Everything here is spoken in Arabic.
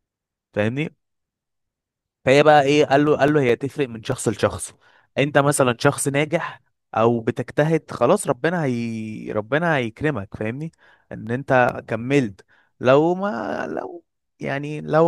فاهمني فهي بقى ايه قال له قال له هي تفرق من شخص لشخص انت مثلا شخص ناجح او بتجتهد خلاص ربنا هي ربنا هيكرمك فاهمني ان انت كملت لو ما لو يعني لو